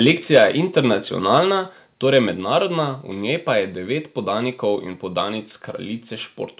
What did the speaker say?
selekcija je internacionalna, torej mednarodna, v njej pa je devet podanikov in podanic kraljice športov.